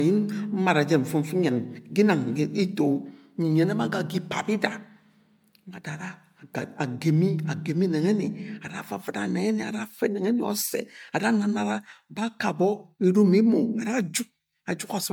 yi nmaraje nfu nfi nyen ginang ito, nni nyene mo aga ga ipa bida ada ara agemi, agemi nenge-ni ara avivina nenge ni, ara afe nenge ni osse ara ananara baka ubo erom emo ara ajuk, ajuk asom